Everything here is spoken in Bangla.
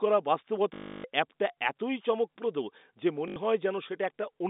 করা বাস্তবতা অ্যাপটা এতই চমকপ্রদ যে মনে হয় যেন সেটা একটা